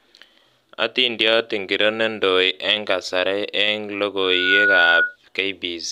Adintiot ingiro nendoi eng kasarei eng logoieekab k.b.c